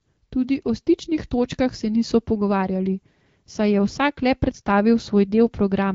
Tudi o stičnih točkah se niso pogovarjali, saj je vsak le predstavil svoj del programa,